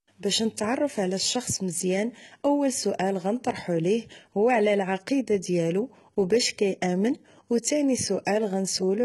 باش نتعرف على الشخص مزيان اول سؤال غنطرحو عليه هو على العقيدة ديالو و باش كيأمن؟ ثاني سؤال غنسولو